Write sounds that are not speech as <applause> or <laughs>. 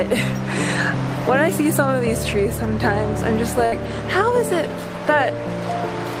<laughs> when I see some of these trees sometimes, I'm just like, how is it that